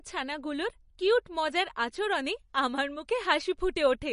কুকুরছানাগুলোর cute মজার আচরণে আমার মুখে হাসি ফুটে ওঠে।